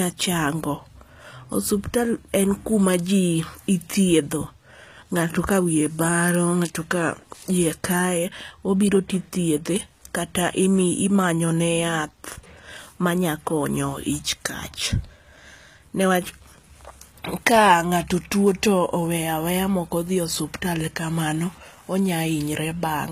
chango. Osuptal en kuma ji ithiedho ng'ato ka wiye baro ng'ato ka iye kaye obiro to ithiedhe kata imanyo ne yath manya konyo ich kach. Newach ka ng'ato tuo oweya weya mok odhi osuptal kamano onya hinye bange.